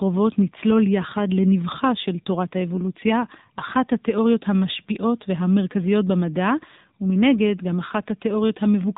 הקרובות נצלול יחד לנבחה של תורת האבולוציה, אחת התיאוריות המשפיעות והמרכזיות במדע, ומנגד גם אחת התיאוריות המבוקרות